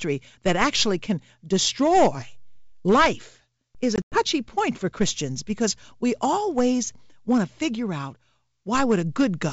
that actually can destroy life is a touchy point for Christians because we always want to figure out why would a good